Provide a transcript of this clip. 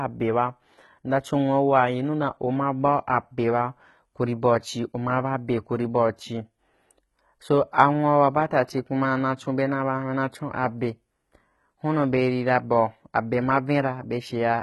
abe ba mnda chon nwuawa yinu dan uma bau abe ba kurí bau chi uma ba be kuri bau chi so anwuawa baatati kuma be na chonbe nab be na chon abe hunu berí ra bau abe ma vinra be sheya